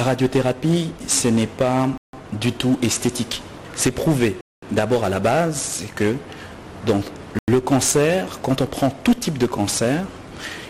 radiothérapie, ce n'est pas du tout esthétique. C'est prouvé d'abord à la base, c'est que dans le cancer, quand on prend tout type de cancer,